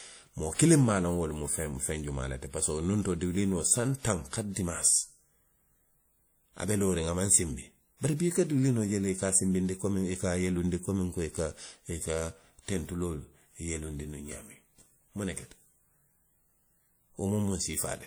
moo kiliŋ maŋ a loŋ wolu mu feŋ, feŋ jumaa le ti, parisiko nuŋ to, duwiliinoo saŋ taŋ kaati dimaasi, a be looriŋ, a maŋ sinbi. Bari bii i ka duwiliinoo je le i ka a sinbindi komi, i ka a yeelundi komi ko i ka, i ka tentuloo yeelundi nuŋ ňaamiŋ. muŋ ne keta? Wo muŋ siifaa le